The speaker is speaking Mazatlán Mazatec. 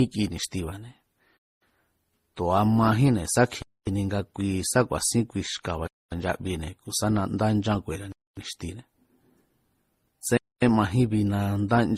níki ni̱xtiba̱ne̱, tu̱a majínne̱ sá kjini nga kui sá ku̱a̱sín kui xka̱ba̱ nchabine̱ ku̱sá nandá nchan ku̱e̱ra̱ ni̱xtine̱ tsén majín bi nandá